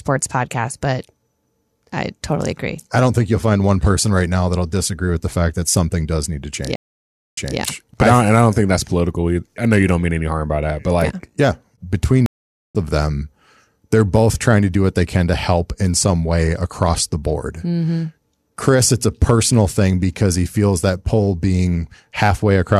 sports podcast, but I totally agree. I don't think you'll find one person right now that'll disagree with the fact that something does need to change. Yeah. But I, don't, and I don't think that's political. I know you don't mean any harm by that, but like, yeah. yeah, between of them, they're both trying to do what they can to help in some way across the board. Mm-hmm. Kris, it's a personal thing because he feels that poll being halfway across